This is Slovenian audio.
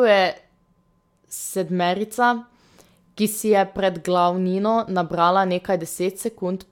je sedmerica, ki si je pred glavnino nabrala nekaj deset sekund